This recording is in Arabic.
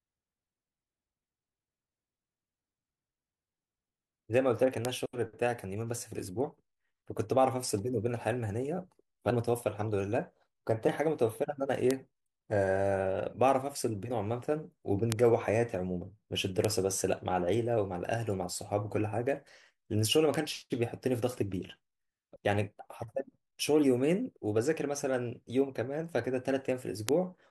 زي ما قلت لك ان أنا الشغل بتاعي كان يومين بس في الاسبوع فكنت بعرف افصل بيني وبين الحياه المهنيه متوفر الحمد لله وكان تاني حاجه متوفره ان انا ايه آه بعرف افصل بينه عامه وبين جو حياتي عموما مش الدراسه بس لا مع العيله ومع الاهل ومع الصحاب وكل حاجه لان الشغل ما كانش بيحطني في ضغط كبير يعني حرفيا شغل يومين وبذاكر مثلا يوم كمان فكده ثلاث ايام في الاسبوع